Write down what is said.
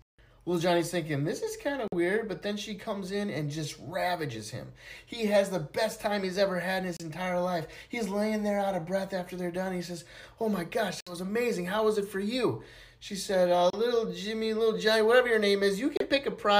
Well, Johnny's thinking, this is kind of weird, but then she comes in and just ravages him. He has the best time he's ever had in his entire life. He's laying there out of breath after they're done. He says, Oh my gosh, was amazing. How was it for you? She said, uh, Little Jimmy, Little Johnny, whatever your name is, you can pick a prize